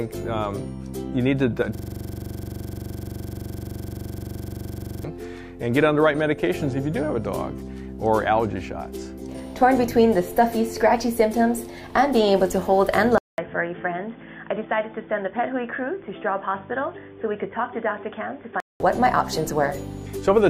um, you need to determine testing, and get on the right medications if you do have a dog, or allergy shots. Torn between the stuffy, scratchy symptoms and being able to hold and love my furry friend, I decided to send the Pet Hui crew to Straub Hospital so we could talk to Dr. Kam to find out what my options were. So over the